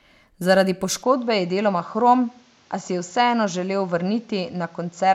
Zaradi poškodbe je deloma hrom, a si je vseeno želel vrniti na koncertne